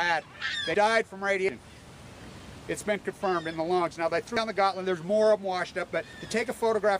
sad. They died from radiation. It's been confirmed in the lungs. Now, they threw down the gauntlet. There's more of them washed up, but to take a photograph